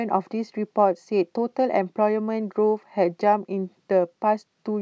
of this report said total employment growth had jumped in the past two